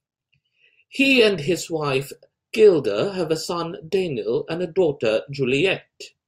He and his wife Gilda have a son, Daniel, and a daughter, Juliet.